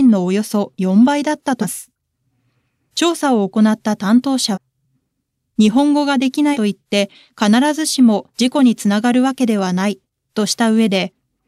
のおよそ4倍だったとます。調査を行った担当者日本語ができなといって必ずしも事故につながるわけではないとした上で、